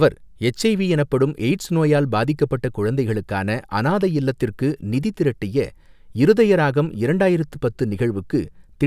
அவர், HIV எனப்படும் AIDS நோயால் பாதிக்கப்பட்ட குழந்தைகளுக்கான அனாதை இல்லத்திற்கு நிதி திரட்டிய இருதயராகம் இரண்டாயிரத்து பத்து நிகழ்வுக்கு